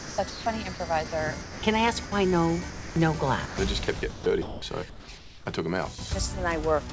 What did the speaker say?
such a funny improviser. Can I ask why no, no glass? They just kept getting dirty, so I took them out. Kristen and I were